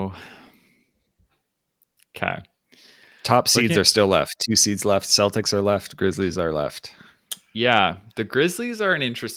okay. Top seeds Looking- are still left. Two seeds left. Celtics are left. Grizzlies are left. Yeah, the Grizzlies are an interesting